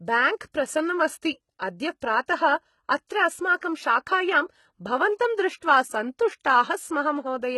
bank प्रसन्नम् अस्ति, अद्य प्रातः अत्र अस्माकं शाखायां भवन्तं दृष्ट्वा सन्तुष्टाः स्मः, महोदय